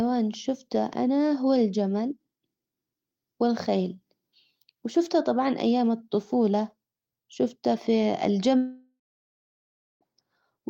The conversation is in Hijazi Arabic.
حيوان شفته انا هو الجمل والخيل. وشفته طبعا ايام الطفولة. شفته في الجمل